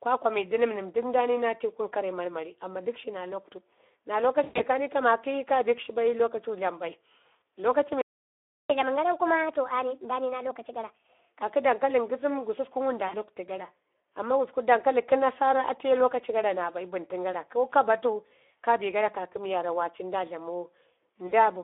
kwakwami dənəmnəm dək nda ni naa akshi ii kunu karre marmari amma dək shi naa lakwtu. Naa lokaci mi kaa ni ka maaki ka bik shi bai, lokacu dlamu bai. Lokaci mi dlamən gara kuma to aa ni, nda ni naa lokaci gara kaakə dankalin ngəzəm gususku ngum nda lakwtu gara. Amman gusku daukali kə nasara atu ye lokaci gara naa bai bəntən gara ko ka batu kaa bi gara kaakə mi waarra waaci nda dlamau nda bi